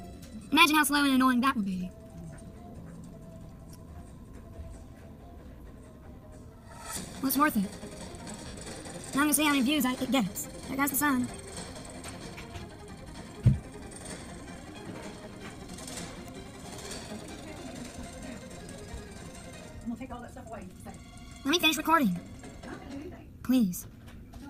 Imagine how slow and annoying that would be. Well, it's worth it. Now I'm gonna see how many views I, it gets. There goes the sun. Let me finish recording. Please.